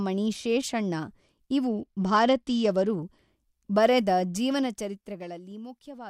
ಶೇಷಣ್ಣ ಇವು ಭಾರತೀಯವರು ಬರೆದ ಜೀವನಚರಿತ್ರೆಗಳಲ್ಲಿ ಮುಖ್ಯವಾದವು.